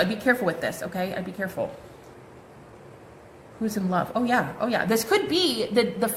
I'd be careful with this, okay? I'd be careful. Who's in love? Oh, yeah. Oh, yeah. This could be the, the